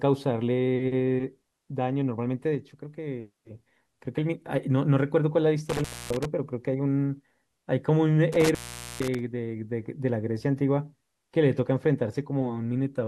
causarle daño. Normalmente, de hecho, creo que creo que el mi- ay, no, no recuerdo cuál es la historia pero creo que hay un hay como un de, de, de la Grecia antigua que le toca enfrentarse como a un Minotauro,